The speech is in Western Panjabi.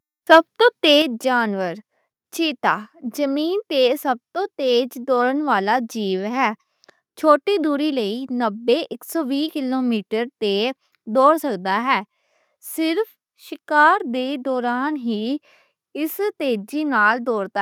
سب توں تیز جانور چیتا، زمین تے سب توں تیز دوڑن والا جیو ہے۔ چھوٹی دوری لئی ایک سو وی کلو میٹر تے دوڑ سکدا ہے۔ صرف شکار دے دوران ہی اس تیزی نال دوڑدا